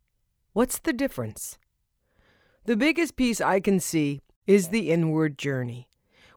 What's the difference? The biggest piece I can see is the inward journey.